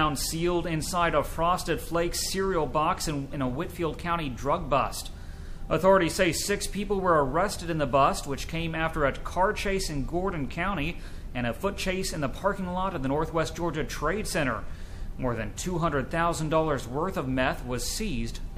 sealed inside a Frosted Flakes cereal box in, in, a Whitfield County drug bust. Authorities say six people were arrested in the bust, which came after a car chase in Gordon County and a foot chase in the parking lot of the Northwest Georgia Trade Center. More than $200,000 worth of meth was seized